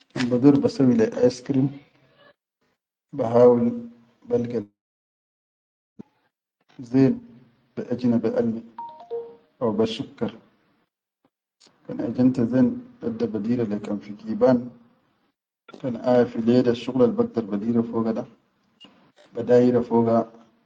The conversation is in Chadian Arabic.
Kan badarro basawwi lai aiskrim bahawil balga zen baʼejina be alme haw be sukkar kan ejenta zen dadda badira lai kan fi kiban kan aʼa leda asshuqulal bagdar badira fogada badayira foga